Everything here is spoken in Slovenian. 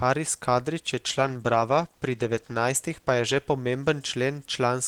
Haris Kadrić je član Brava, pri devetnajstih pa je že pomemben člen članske